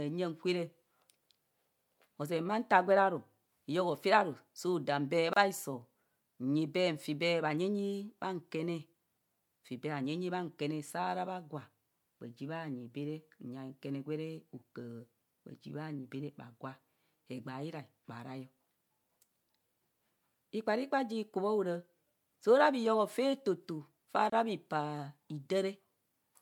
nam nya kwe re aze bha nta gwere ru bhiyo fi ra ru soo dam bee bhi so, mfi bee anyi nyi baa nkene mfi bee bhanyi nyi bha nkene saa ras bha gwa ji bhas nyi beere nsa nkene o kahs baa ji bha nyi beere bha gwa egbee urai bha raio ikparikpa ji kubo ara. soo ra bhiyo fas etoto fa